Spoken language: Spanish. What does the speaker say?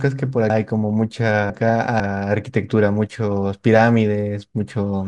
que por acá hay como mucha arquitectura, muchos pirámides, mucho